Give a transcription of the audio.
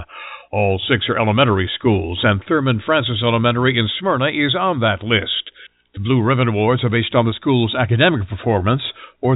All six are elementary schools, and Thurman Francis Elementary in Smyrna is on that list. The Blue Ribbon Awards are based on the school's academic performance or